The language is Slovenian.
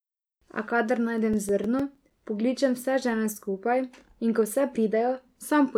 A kadar najdem zrno, pokličem vse žene skupaj, in ko vse pridejo, sam